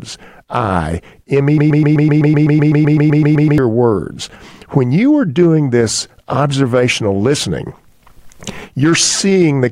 I image hear words. When you are doing this observational listening, you're seeing the